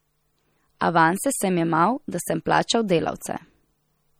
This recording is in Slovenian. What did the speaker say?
Avanse sem jemal, da sem plačal delavce.